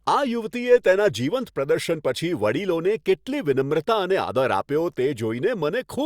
આ યુવતીએ તેના જીવંત પ્રદર્શન પછી વડીલોને કેટલી વિનમ્રતા અને આદર આપ્યો, તે જોઈને મને